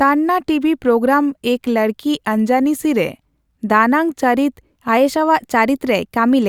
ᱛᱟᱱᱱᱟ TV programme ᱮᱠ ᱞᱚᱲᱠᱤ ᱚᱱᱡᱟᱱᱤ ᱥᱤ ᱼᱨᱮ ᱫᱟᱱᱟᱝ ᱪᱟᱹᱨᱤᱛ ᱟᱭᱮᱥᱟᱣᱟᱜ ᱪᱟᱹᱨᱤᱛ ᱨᱮᱭ ᱠᱟᱹᱢᱤᱞᱮᱫᱟ